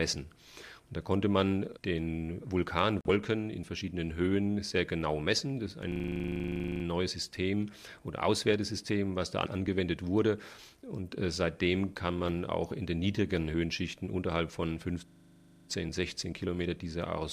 Und da konnte man den Vulkanwolken in verschiedenen Höhen sehr genau messen. Das ist ein neues System oder Auswertesystem, was da angewendet wurde, und äh, seitdem kann man auch in den niedrigen Höhenschichten unterhalb von 15, 16 Kilometer diese